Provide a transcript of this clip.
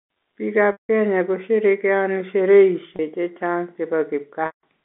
Biikab kenya kosherekeoni sherehishe che chang che bo kipkaa.